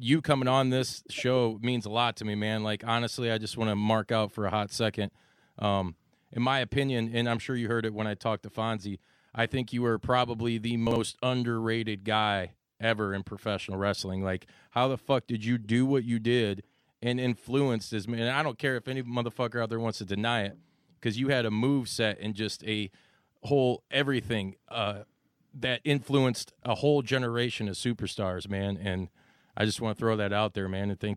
you coming on this show means a lot to me, man. Like honestly, I just want to mark out for a hot second um, in my opinion, and I'm sure you heard it when I talked to Fonzie, I think you were probably the most underrated guy ever in professional wrestling. Like, how the fuck did you do what you did and influence this man? I don't care if any motherfucker out there wants to deny it, because you had a move set and just a whole everything uh, that influenced a whole generation of superstars, man. And I just want to throw that out there, man, and think